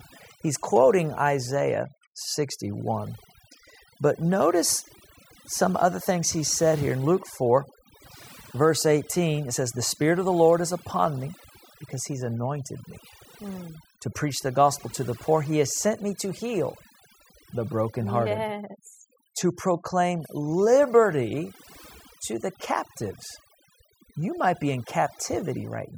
He's quoting Isaiah 61, but notice some other things he said here in Luke 4, verse 18. It says, The Spirit of the Lord is upon me because he's anointed me hmm. to preach the gospel to the poor. He has sent me to heal the brokenhearted, yes. to proclaim liberty to the captives. You might be in captivity right